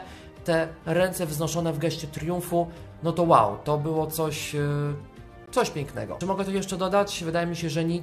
te ręce wznoszone w geście triumfu, no to wow, to było coś, e, coś pięknego. Czy mogę tu jeszcze dodać? Wydaje mi się, że nic,